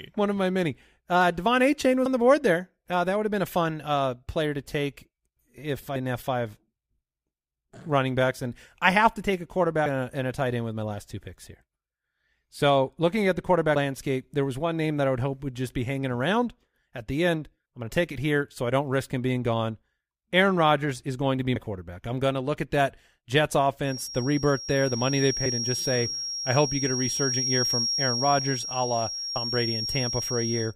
One of my many. Uh, De'Von Achane was on the board there. Uh, that would have been a fun uh, player to take if I didn't have five running backs. And I have to take a quarterback and a, and a tight end with my last two picks here. So looking at the quarterback landscape, there was one name that I would hope would just be hanging around at the end. I'm going to take it here so I don't risk him being gone. Aaron Rodgers is going to be my quarterback. I'm going to look at that Jets offense, the rebirth there, the money they paid, and just say – I hope you get a resurgent year from Aaron Rodgers, a la Tom Brady in Tampa for a year.